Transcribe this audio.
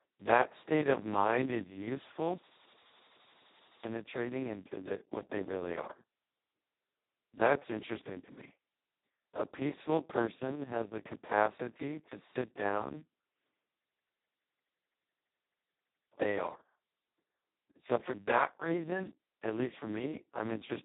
That state of mind is useful so penetrating into the, what they really are. That's interesting to me. A peaceful person has the capacity to sit down they are. So for that reason, at least for me, I'm interested